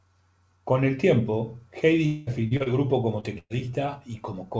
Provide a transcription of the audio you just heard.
Con el tiempo, Heidi afilió al grupo como tecladista y como